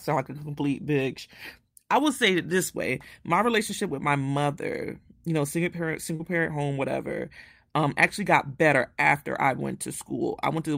sound like a complete bitch? I would say it this way: my relationship with my mother, you know, single parent, single parent home, whatever um, actually got better after I went to school. I went to the